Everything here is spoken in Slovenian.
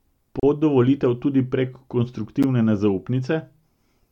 Pot do volitev tudi prek konstruktivne nezaupnice?